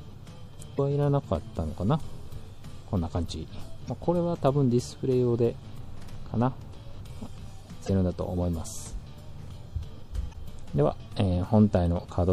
上いらなかったのかなこんな感じ、まあ、これは多分ディスプレイ用でかなてるんだと思いますでは、えー、本体の稼